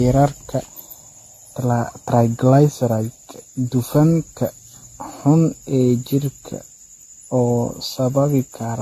heerarka triglycerides, dufanka xun ee jirka oo sababi kara